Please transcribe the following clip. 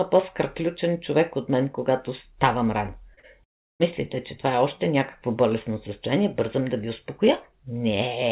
по-скърключен човек от мен, когато ставам рано. мислите, че това е още някакво болесно състояние, бързам да ви успокоя. Не!